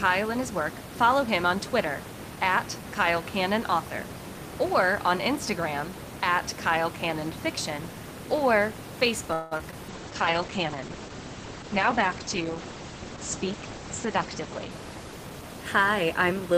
Kyle and his work, follow him on Twitter at Kyle Canon Author, or on Instagram at Kyle Canon Fiction, or Facebook Kyle Canon. Now back to Speak Seductively. Hi, I'm